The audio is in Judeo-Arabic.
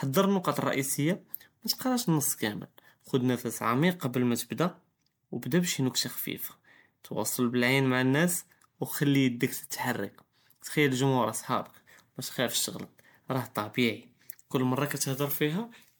ח'צר אלנקאט אלראשיה, מתקראש אלנוס כמל, ח'וד נפס עמיק קבל מא תבדה, ו בדה בשי נקתה ח'פיפה, תואצל באלאין מע אלנאס, ו חלّي ידכ תתחרק, תחיל אלג'ומہور סחאבכ, מתחאפש תגלט, ראה טבעי, קול מרה קתהדר פיה,